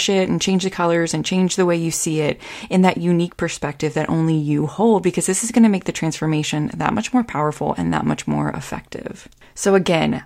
it and change the colors and change the way you see it in that unique perspective that only you hold, because this is going to make the transformation that much more powerful and that much more effective. So again,